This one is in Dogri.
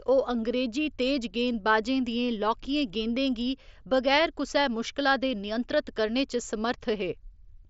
ओह्‌‌ अंग्रेजी तेज गेंदबाजें दियें लौह्‌‌‌कियें गेंदें गी बगैर कुसै मुश्कला दे नियंत्रत करने च समर्थ हे।